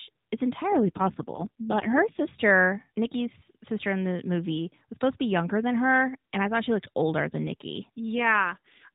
it's entirely possible. But her sister, Nikki's sister in the movie, was supposed to be younger than her, and I thought she looked older than Nikki. Yeah.